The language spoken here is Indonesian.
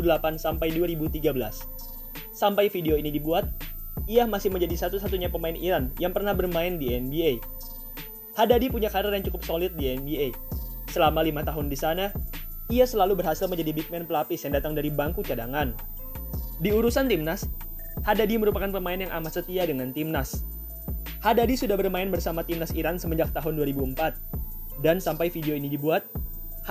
2008 sampai 2013. Sampai video ini dibuat, ia masih menjadi satu-satunya pemain Iran yang pernah bermain di NBA. Haddadi punya karir yang cukup solid di NBA. Selama lima tahun di sana, ia selalu berhasil menjadi big man pelapis yang datang dari bangku cadangan. Di urusan timnas, Hadadi merupakan pemain yang amat setia dengan timnas. Hadadi sudah bermain bersama timnas Iran semenjak tahun 2004, dan sampai video ini dibuat,